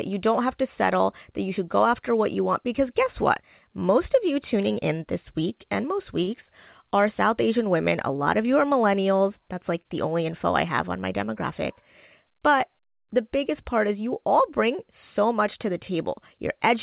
you don't have to settle, that you should go after what you want. Because guess what? Most of you tuning in this week and most weeks are South Asian women. A lot of you are millennials. That's like the only info I have on my demographic. But the biggest part is you all bring so much to the table. You're